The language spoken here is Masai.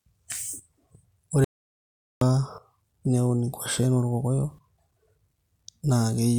ore naifaa bneun inkwshen olkokoyok te nguton,